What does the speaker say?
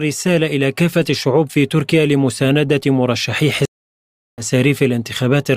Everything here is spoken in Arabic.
رسالة إلى كافة الشعوب في تركيا لمساندة مرشحي حزب اليساري في الانتخابات